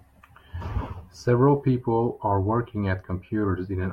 Several people are working at computers in an